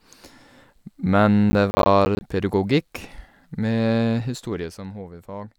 Men det var pedagogikk med historie som hovedfag.